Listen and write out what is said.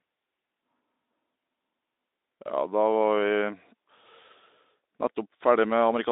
Ja, da var vi nettopp ferdig med